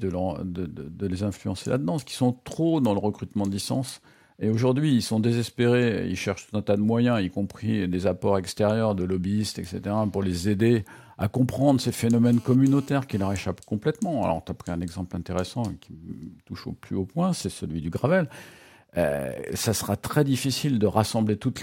de, les influencer là-dedans, qui sont trop dans le recrutement de licences et aujourd'hui, ils sont désespérés, ils cherchent tout un tas de moyens, y compris des apports extérieurs de lobbyistes, etc., pour les aider à comprendre ces phénomènes communautaires qui leur échappent complètement. Alors, tu as pris un exemple intéressant qui touche au plus haut point, c'est celui du Gravel. Euh, ça sera très difficile de rassembler toutes